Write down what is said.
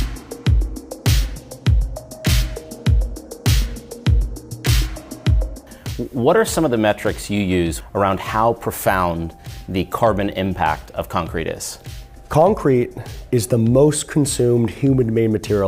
what are some of the metrics you use around how profound the carbon impact of concrete is? Concrete is the most consumed human-made material